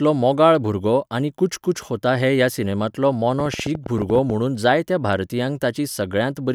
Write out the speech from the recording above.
मोगाळ भुरगो आनी कुछ कुछ होता है ह्या सिनेमांतलो मोनो शीख भुरगो म्हुणून जायत्या भारतीयांक ताची सगळ्यांत बरी